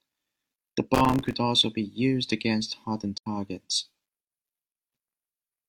The bomb could also be used against hardened targets.